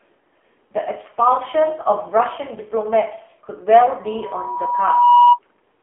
the expulsion of Russian diplomats could well be on the cards